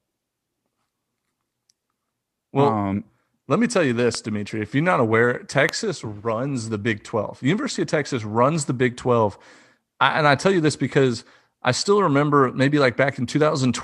well, um, let me tell you this, Dimitri. If you're not aware, Texas runs the Big 12. The University of Texas runs the Big 12. I, and I tell you this because I still remember maybe like back in 2012